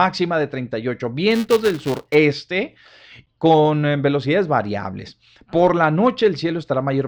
máxima de 38, vientos del sureste con eh, velocidades variables. Por la noche el cielo estará mayormente